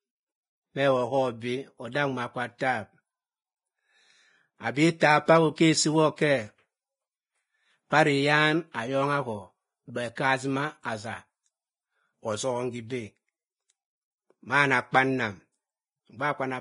beh woh ohop bi odak wumo kwa atawap abi-ita awoki esi wokeh pari yan ayongh hoh beh kah atimeh asah osom neh evi mana akpanem ogbr kwuna